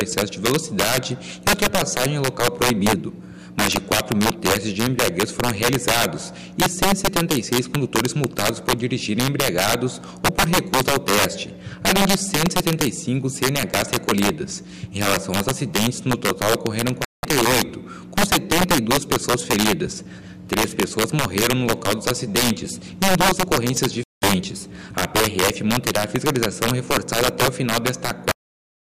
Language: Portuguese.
excesso de velocidade e ultrapassagem em local proibido. Mais de 4 mil testes de embriaguez foram realizados e 176 condutores multados por dirigirem embriagados ou por recusa ao teste, além de 175 CNHs recolhidas. Em relação aos acidentes, no total ocorreram 48, com 72 pessoas feridas. Três pessoas morreram no local dos acidentes, em duas ocorrências diferentes. A PRF manterá a fiscalização reforçada até o final desta quarta-feira,